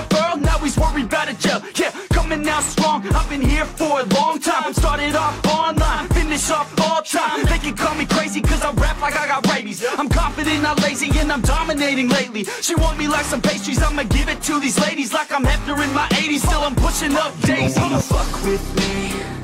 referral, now he's worried about a jail Yeah, coming out strong, I've been here for a long time Started off online, finish off all time They can call me crazy cause I rap like I got rabies I'm confident, not lazy, and I'm dominating lately She want me like some pastries, I'ma give it to these ladies Like I'm Hefner in my 80s, still I'm pushing up daisies Don't wanna fuck with me